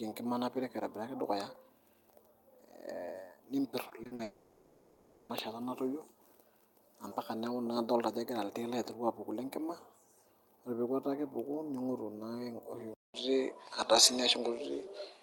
enkima napirik naake dukuya aa niimpir oleng' ena shata natoyio ompaka naa neeku idolta ajo egira iltil aapuku lenkima, ore pee eeku kepuku ning'oru naake nkuti ardasini